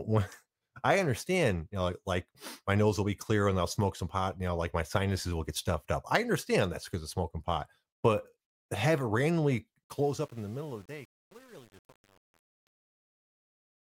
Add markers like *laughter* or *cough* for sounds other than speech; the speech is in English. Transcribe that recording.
when, *laughs* I understand, you know, like, like my nose will be clear and I'll smoke some pot, you know, like my sinuses will get stuffed up. I understand that's because of smoking pot, but have it randomly close up in the middle of the day, clearly there's something else going on. Uh,